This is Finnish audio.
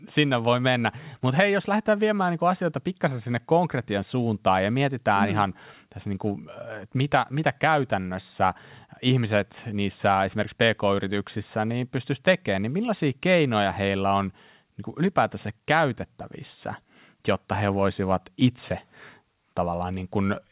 sinne voi mennä. Mutta hei, jos lähdetään viemään niin asioita pikkasen sinne konkretian suuntaan ja mietitään mm. ihan tässä, niin kuin, äh, mitä, mitä käytännössä ihmiset niissä esimerkiksi pk-yrityksissä niin pystyisi tekemään, niin millaisia keinoja heillä on niin kuin ylipäätänsä käytettävissä, jotta he voisivat itse tavallaan niin kuin